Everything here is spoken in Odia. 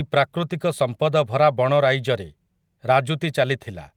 ପ୍ରାକୃତିକ ସମ୍ପଦଭରା ବଣ ରାଇଜରେ, ରାଜୁତି ଚାଲିଥିଲା,